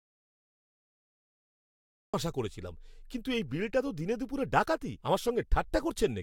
সাধারণ আশা করেছিলাম, কিন্তু এই বিলটা তো দিনেদুপুরে ডাকাতি! আমার সঙ্গে ঠাট্টা করছেন